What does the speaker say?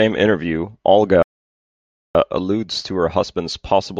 interview, Olga alludes to her husband's possible